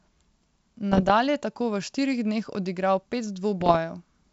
Nadal je tako v štirih dneh odigral pet dvobojev.